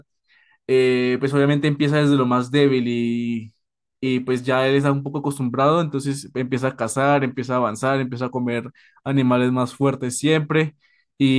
eh, pues obviamente empieza desde lo más débil y, y pues ya él está un poco acostumbrado, entonces empieza a cazar, empieza a avanzar, empieza a comer animales más fuertes siempre y